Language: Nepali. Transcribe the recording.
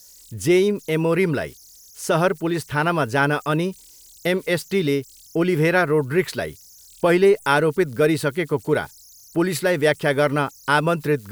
जेइम एमोरिमलाई सहर पुलिस थानामा जान अनि एमएसटीले ओलिभेरा रोड्रिग्सलाई पहिल्यै आरोपित गरिसकेको कुरा पुलिसलाई व्याख्या गर्न आमन्त्रित